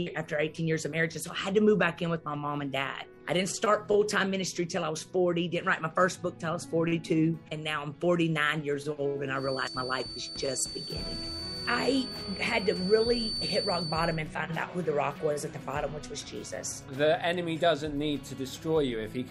years after 18 years of marriage. And so I had to move back in with my mom and dad. I didn't start full time ministry till I was 40, didn't write my first book till I was 42. And now I'm 49 years old and I realize my life is just beginning. I had to really hit rock bottom and find out who the rock was at the bottom, which was Jesus. The enemy doesn't need to destroy you if he